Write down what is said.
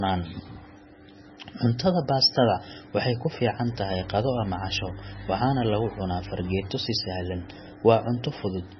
cunaan. Cuntada baastada waxay ku fiican tahay qado ama casho, waxaana lagu cunaa fargeeto si sahlan. Waa cunto fudud,